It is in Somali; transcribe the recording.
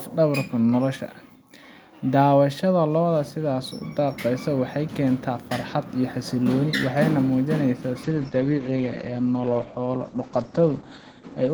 laf-dhabarta nolosha. Daawashada lo’da sidaas u daaqaysa waxay keentaa farxad iyo xasillooni, waxayna muujinaysaa sida dabiiciga ah ee nolol xoolo-dhaqato ah